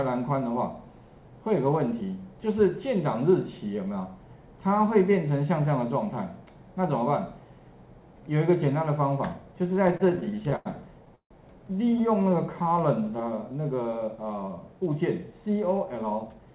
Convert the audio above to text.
栏宽的话，会有个问题，就是建档日期有没有？它会变成像这样的状态，那怎么办？有一个简单的方法，就是在这底下利用那个 column 的那个呃物件 C O L